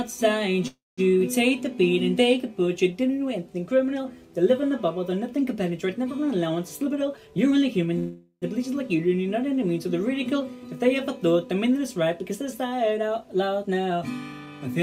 outside you. Take the beat and they could put you. Didn't do anything criminal. They live in the bubble that nothing can penetrate. Never run allowance to slip it all. You're only human. The bleachers like you. You're not an enemy to the ridicule. If they ever thought, the minute is right because they are tired out loud now.